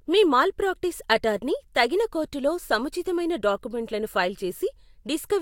మీ malpractice attorney తగిన కోర్టులో సముచితమైన డాక్యుమెంట్లను ఫైల్ చేసి డిస్కవరీని